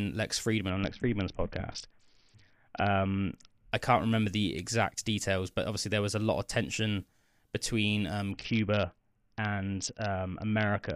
Lex Fridman on Lex Fridman's podcast. Um, I can't remember the exact details, but obviously there was a lot of tension between um, Cuba and um, America